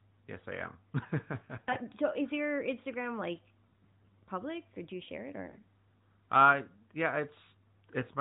Yes, I am. uh, so is your Instagram like public or do you share it or? Uh, yeah, it's it's